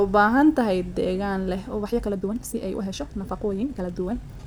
u baahan tahay deegaan leh ubaxyo kala duwan si ay u hesho nafaqooyin kala duwan.